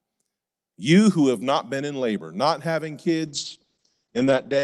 You who have not been in labor, not having kids in that day